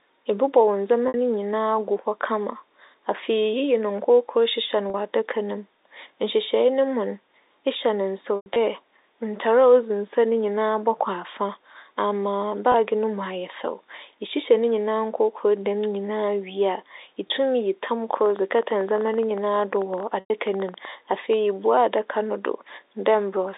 ebobͻw ndzɛmda no nyinaa gu hͻ kama. Afei, iyiyi no nkorkor hyehyɛ no wͻ adaka no mu. Nhyehyɛɛ no mu no, ehyɛ no nsew dɛ ntar a odzi nsɛ no nyinaa bͻkͻ afa ama baage no mu ayɛ fɛw. Ehyehyɛ ne nyinaa nkorkor dɛm nyinaa wie a, itum yi tam kor dze kata ne nyinaa do wͻ adaka no mu. Afei, ibua adaka no do dɛ mbrɛ